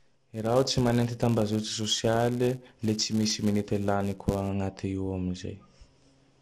I raho tsy manenty tambazotra sôsiale. Le tsy misy minity laniko agnaty io amizay.